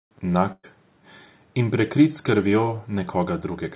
Nag in prekrit s krvjo nekoga drugega.